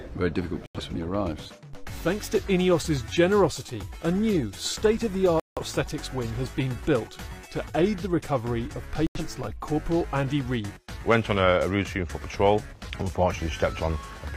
very difficult place when he arrives. Thanks to INEOS's generosity, a new state-of-the-art prosthetics wing has been built to aid the recovery of patients like Corporal Andy Reid. Went on a, routine for patrol, unfortunately stepped on a